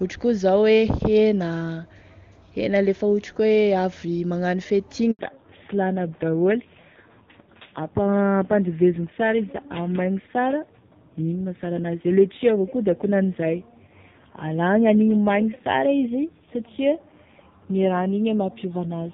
ohatry koa zao hoe hena, hena lefa ohatry ka avy magnano fety igny, da sy lany aby daoly, ampa-ampandevezigny sara izy da amaigny sara, igny e mahasara an'azy, e letshi koa akonan'izay, alany aniny maigny sara izy satria gne rano igny e mampiova an'azy.